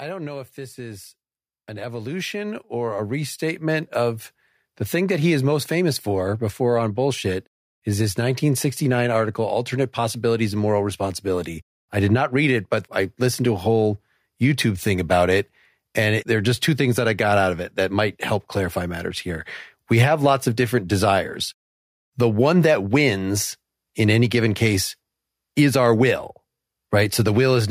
I don't know if this is an evolution or a restatement of the thing that he is most famous for before on bullshit is this 1969 article, Alternate Possibilities and Moral Responsibility. I did not read it, but I listened to a whole YouTube thing about it. And it, there are just two things that I got out of it that might help clarify matters here we have lots of different desires. The one that wins in any given case is our will, right? So the will is